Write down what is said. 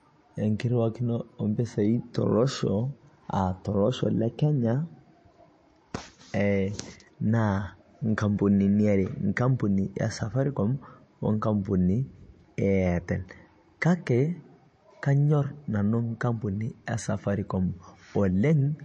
engiriwakino oo pisaai tolosho aa tolosho le Kenya EEE naa nkampunini aare, nkampuni esafaricom oh enkapuni ee Airtel kake kanyorr nanu nkampuni ee safaricom oleng